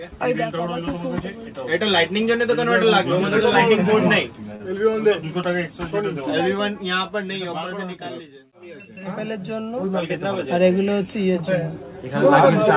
দিতে লাইটনিং জন্য এর জন্য আর এগুলো হচ্ছে ইয়ের জন্য